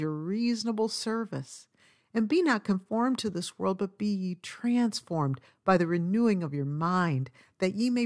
your reasonable service. And be not conformed to this world, but be ye transformed by the renewing of your mind, that ye may